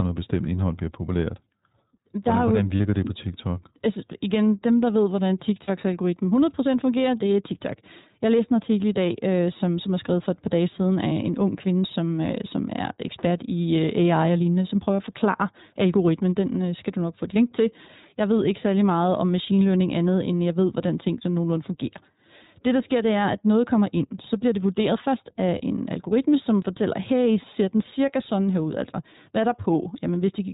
at noget bestemt indhold bliver populært? der hvordan, er jo, hvordan virker det på TikTok? Altså, igen, dem der ved, hvordan TikToks algoritme 100% fungerer, det er TikTok. Jeg læste en artikel i dag, øh, som, som er skrevet for et par dage siden af en ung kvinde, som, øh, som er ekspert i øh, AI og lignende, som prøver at forklare algoritmen. Den øh, skal du nok få et link til. Jeg ved ikke særlig meget om machine learning andet, end jeg ved, hvordan ting sådan nogenlunde fungerer. Det, der sker, det er, at noget kommer ind. Så bliver det vurderet først af en algoritme, som fortæller, hey, ser den cirka sådan her ud? Altså, hvad er der på? Jamen, hvis de